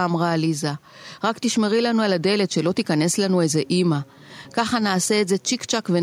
אמרה עליזה. רק תשמרי לנו על הדלת שלא תיכנס לנו איזה אימא. ככה נעשה את זה צ'יק צ'אק